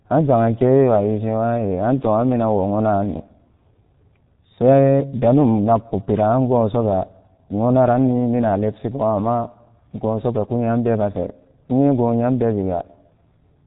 an ja'an ke we wawishinwa an e an to an minan wo nwoonatanni sai danum nakku pira an goon soga nwona ranni mina lebsikun amma goon sogaku nyam bebanse goon nyam bebiga